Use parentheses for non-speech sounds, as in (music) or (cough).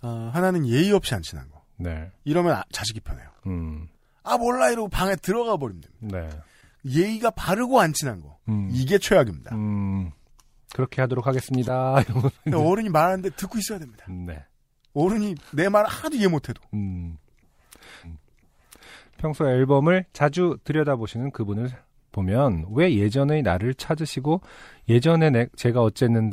어, 하나는 예의 없이 안 친한 거. 네. 이러면 아, 자식이 편해요. 음. 아 몰라 이러고 방에 들어가 버립니다 네. 예의가 바르고 안 친한 거. 음. 이게 최악입니다. 음. 그렇게 하도록 하겠습니다. (laughs) 어른이 말하는데 듣고 있어야 됩니다. 음, 네. 어른이 내 말 하나도 이해 못해도. 음. 평소 앨범을 자주 들여다보시는 그분을 보면 왜 예전의 나를 찾으시고 예전에 내, 제가 어쨌는데